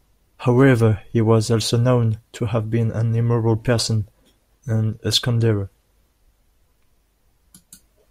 However, he was also known to have been an immoral person and a squanderer.